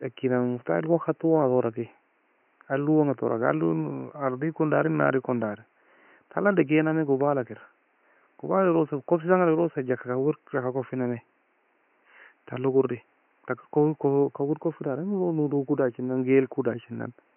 akir nami مفتاح elgon خط owo anga toura ki Aliy owo enga toura kir aliy ارضي ekon dary نار ekon dary tala daegi nami gubala kirosa kobsi tanga jaka kawir jaka kuffi nami talogon ouri taka kon kawir kuffa darin. Nolo go dachina, gail ko dachina,